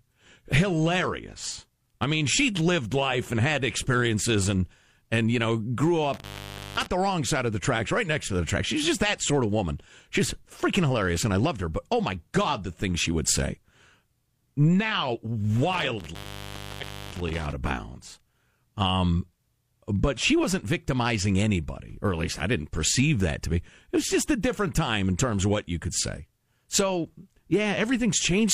hilarious. I mean, she'd lived life and had experiences and and you know grew up the wrong side of the tracks right next to the tracks she's just that sort of woman she's freaking hilarious and i loved her but oh my god the things she would say now wildly of bounds um but she wasn't victimizing anybody or at least i didn't perceive that to be it was just a different time in terms of what you could say so yeah everything's changed